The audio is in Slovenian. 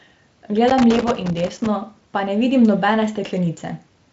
Gledam levo in desno, pa ne vidim nobene steklenice.